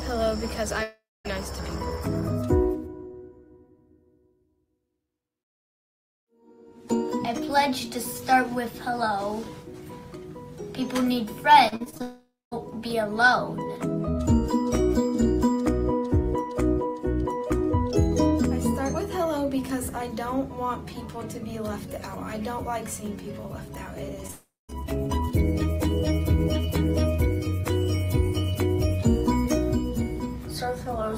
because nice to people. I pledge to start with hello. People need friends so won't be alone. I start with hello because I don't want people to be left out. I don't like seeing people left out. It is sad.